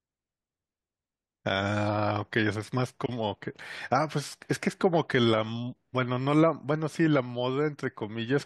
Ah, ok, o sea, es más como que... Ah, pues es que es como que la... m- Bueno, no la... Bueno, sí, la moda, entre comillas,